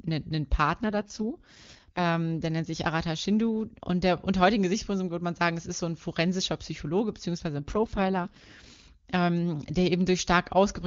einen, einen Partner dazu, ähm, der nennt sich Arata Shindu. Und der unter heutigen Gesichtspunkten würde man sagen, es ist so ein forensischer Psychologe bzw. ein Profiler, ähm, der eben durch stark ausgeprägte